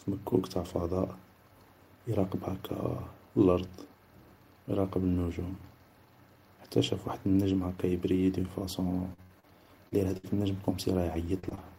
في مكوك تاع فضاء ، يراقب هاكا اللرض ، يراقب هاكا النجوم، حتى شاف واحد النجم هاكا يبريي دون فاصون كومسي هداك النجم راه يعيطله